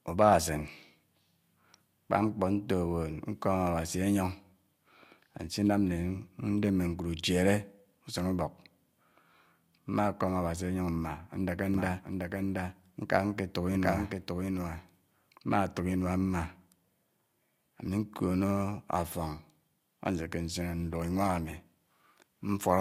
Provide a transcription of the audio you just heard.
u áhásèn ákpá mkpò ntò duòn nkòm ábasi ènyòng sí nám nè ndèmmè nkud uchidè usèn ubòk mà nkòm ábási enyòng mmá ándèkè ndià nká nkè tuk inuá má ntuk inuá mmá ámi nkònò áffóng ánséké nsinè duk inwáng ámi mfòdò